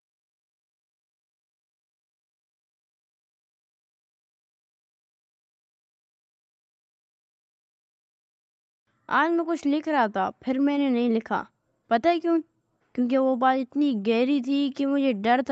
आज मैं कुछ लिख रहा था फिर मैंने नहीं लिखा पता है क्यों क्योंकि वो बात इतनी गहरी थी कि मुझे डर